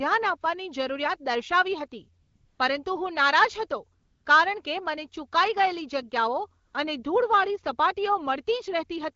ધ્યાન આપવાની જરૂરિયાત દર્શાવી હતી પરંતુ હું નારાજ હતો કારણ કે મને ચુકાઈ ગયેલી જગ્યાઓ અને ધૂળવાળી સપાટીઓ મળતી જ રહેતી